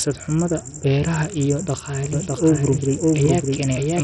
xumada beeraha iyo dhaqaalihii oo burburay ayaa keenay cunto